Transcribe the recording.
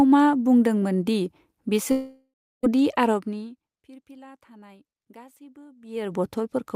बुंदोंमोन दि बिसोर साउदी आरबनि फिरफिला थानाय गासैबो बियेर बथलफोरखौ